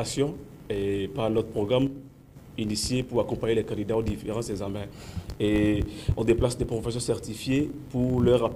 et par notre programme initiés pour accompagner les candidats aux différents examens. Et on déplace des professeurs certifiés pour leur rappeler